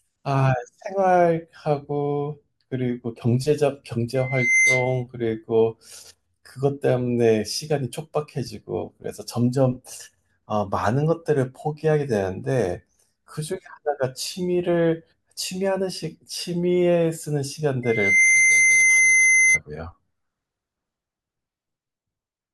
아, 생활하고, 그리고 경제적, 경제활동, 그리고 그것 때문에 시간이 촉박해지고, 그래서 점점 어, 많은 것들을 포기하게 되는데, 그 중에 하나가 취미를, 취미하는 시, 취미에 쓰는 시간들을 포기할 때가 많은 것 같더라고요.